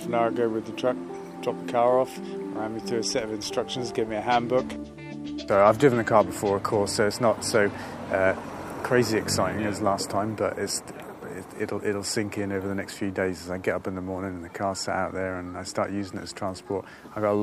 an hour ago with the truck, dropped the car off, ran me through a set of instructions, gave me a handbook. So I've driven the car before, of course, so it's not so uh, crazy exciting as last time, but it's, it, will it'll sink in over the next few days as I get up in the morning and the car's sat out there and I start using it as transport. I've got a